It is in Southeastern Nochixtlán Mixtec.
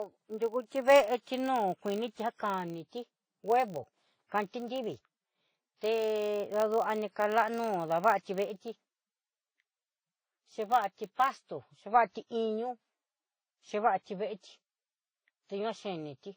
nrukuti veetí nó kuini tí kuaniti huevo, kandí nrivi té danó anikalanuó daviti veetí, xhivatí pastó xhivatí iño, xhivati veetí teñoa xheniti